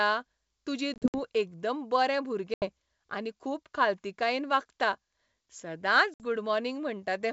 तुजी धूव एकदम बरें भुरगें आनी खूब खालतीकायेन वागता. सदांच गूड मॉर्निग म्हणटा तें